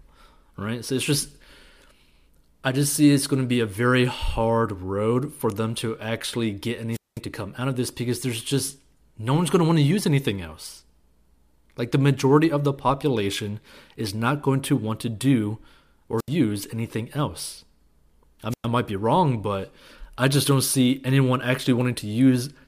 right? So it's just I just see it's going to be a very hard road for them to actually get anything to come out of this because there's just no one's going to want to use anything else. Like the majority of the population is not going to want to do or use anything else. I I might be wrong, but I just don't see anyone actually wanting to use